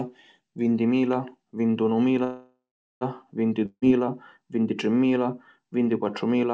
Vintimila, Vintunumila, Vintidumila, Vintrimila, Vintiquattrumila,